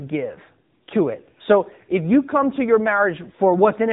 give to it. So if you come to your marriage for what's in it